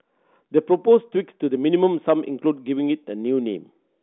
the proposed tweaks to the Minimum Sum include giving it a new name